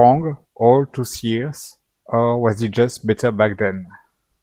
wrong all those years, or was he just better back then?